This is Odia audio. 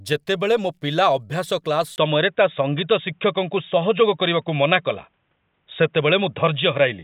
ଯେତେବେଳେ ମୋ ପିଲା ଅଭ୍ୟାସ କ୍ଲାସ୍‌ ସମୟରେ ତା' ସଙ୍ଗୀତ ଶିକ୍ଷକଙ୍କୁ ସହଯୋଗ କରିବାକୁ ମନା କଲା, ସେତେବେଳେ ମୁଁ ଧୈର୍ଯ୍ୟ ହରାଇଲି।